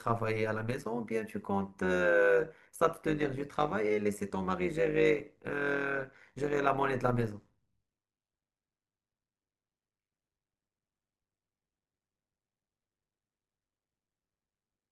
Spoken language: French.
travailler à la maison ou bien tu comptes euh, s'abstenir du travail et laisser ton mari gérer, euh, gérer la monnaie de la maison?